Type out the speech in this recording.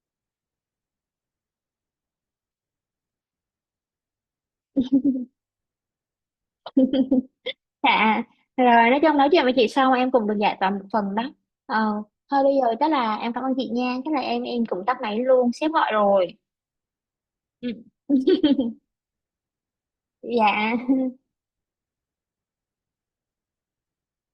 ừ Dạ, rồi nói chung nói chuyện với chị xong em cũng được giải tỏa một phần đó. Ờ, thôi bây giờ tức là em cảm ơn chị nha, tức là em em cũng tắt máy luôn, sếp gọi rồi. Ừ. Dạ,